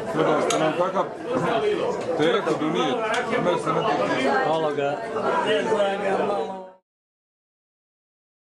Da ste nam kakav teret donijeti. Ne se na te Hvala ga. Ne zna ga, malo ovo. Nečke ovo kad